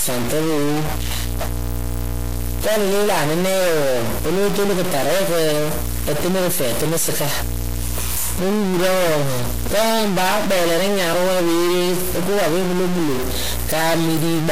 ɖaasaŋtǝpǝ oo kǝ́ e le le yee lä anɨnɛyǝ wǝǝ o lóo toolu kɨtarɛɛkǝ ǝ tɨnɨ rɨ fɛɛtɨnɨsɩka mɨ yupurǝ wǝǝ kǝ ŋ ŋ paa kpɛɛ lǝ̈ rɨ nyarɨwǝ pee re okopapǝ we pɨlo kpɨlo ka mɨ ri